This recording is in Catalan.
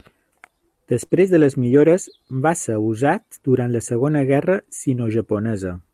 Després de les millores, va ser usat durant la Segona Guerra Sinojaponesa.